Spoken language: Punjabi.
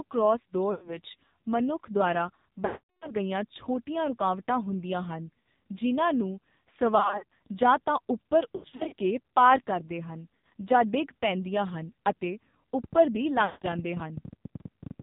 ਸਾਈਕਲੋਕਰਾਸ ਦੌੜ ਵਿੱਚ ਮਨੁੱਖ ਦੁਆਰਾ ਗਈਆਂ ਛੋਟੀਆਂ ਰੁਕਾਵਟਾਂ ਹੁੰਦੀਆਂ ਹਨ ਜਿੰਨਾਂ ਨੂੰ ਸਵਾਰ ਜਾਂ ਤਾਂ ਉੱਪਰ ਉੱਛਲ ਕੇ ਪਾਰ ਕਰਦੇ ਹਨ ਜਾਂ ਡਿੱਗ ਪੈਂਦੀਆਂ ਹਨ ਅਤੇ ਉੱਪਰ ਦੀ ਲੰਘ ਜਾਂਦੇ ਹਨ।